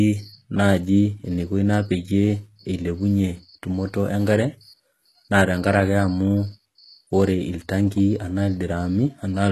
naaji eneiko ina pee eilepunye tumoto enkare naa tenkarake iltankii anaa ildiramuni anaa